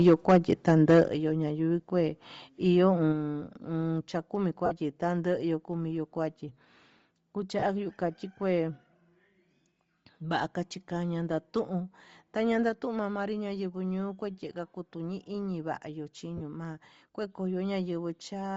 moki kua chanduyu tayuu kue iho uun, chakomi kuche tandeyu kumi yuu kuachi kuchayio kachi kué, vaka chikaña yandun taña nandun manriña yenguo ño'o yuu kua chenga kutu ñii iñi vaí yuu chiño ma'a kue koyo ñayenguo, cha'a